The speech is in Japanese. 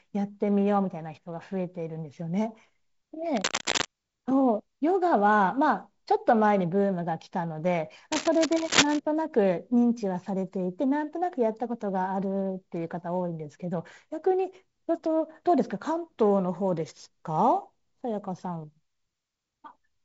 やってみようみたいな人が増えているんですよね。でそう、ヨガは、まあ、ちょっと前にブームが来たので、まあ、それでなんとなく認知はされていて、なんとなくやったことがあるっていう方多いんですけど、逆に、あと、どうですか関東の方ですかさやかさん。